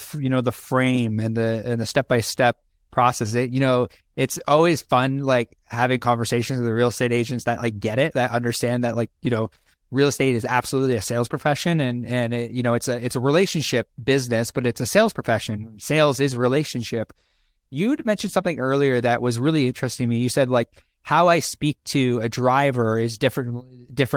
you know the frame and the and the step by step process it you know it's always fun like having conversations with the real estate agents that like get it that understand that like you know real estate is absolutely a sales profession and and it, you know it's a it's a relationship business but it's a sales profession sales is relationship you'd mentioned something earlier that was really interesting to me you said like how i speak to a driver is different different